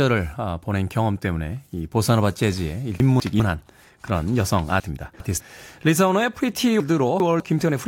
시절을 아, 보낸 경험 때문에 이 보사노바 재즈에 일찍 입문한 그런 여성 아티스트입니다. 리사오노의 프리티 월드로 김태현의